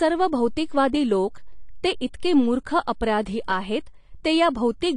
सर्व भौतिकवादी लोक ते इतके मूर्ख अपराधी आहेत ते या भौतिक